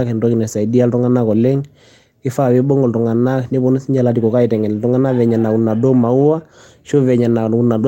nibung iltungank oleng. kifaa nibung iltunganak nepuonu sii ninche ilarikok aitengen iltunganak venye naun inaduoo maawa. ashu venye naun inaduoo